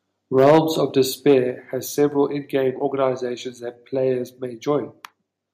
"Realms of Despair" has several in-game organizations that players may join.